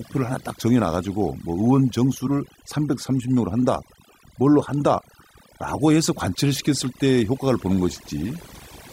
목표를 하나 딱 정해놔가지고 뭐 의원 정수를 330명으로 한다, 뭘로 한다 라고 해서 관철을 시켰을 때 효과를 보는 것이지